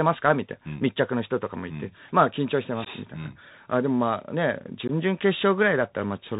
ますかみたいな、密着の人とかもいて、まあ緊張してますみたいな、あでもまあね準々決勝ぐらいだったらまあちょ